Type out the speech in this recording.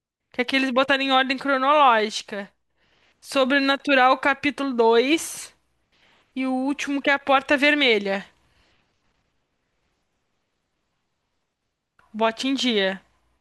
que aqui eles botaram em ordem cronológica. Sobrenatural, capítulo 2 e o último que é A Porta Vermelha. Bote em dia.